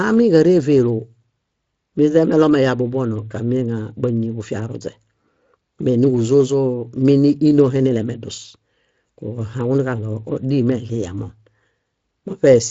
ónaamiġareeveloo, miźemeɭo yabubono kamieŋa báñiġufiruźe méniġuzozoo míniinoohe nilemedus kuhaŋunuġaɭo dimeɭieźamon, muṗe